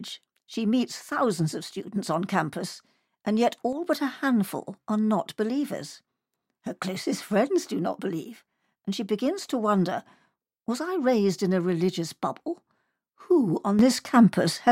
She meets thousands of students on campus, and yet all but a handful are not believers. Her closest friends do not believe, and she begins to wonder was I raised in a religious bubble? Who on this campus has